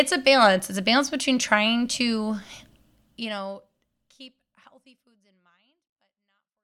it's a balance. It's a balance between trying to, you know, keep healthy foods in mind, but not